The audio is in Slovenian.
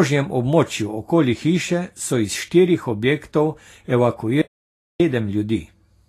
ožjem območju okoli hiše so iz štirih objektov evakuirali sedem ljudi.